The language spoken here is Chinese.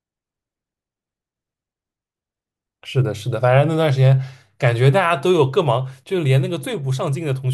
是的，是的，反正那段时间感觉大家都有各忙，就连那个最不上进的同